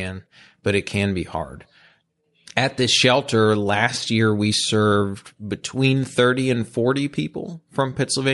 but it can be hard at this shelter last year we served between 30 and 40 people from pittsylvania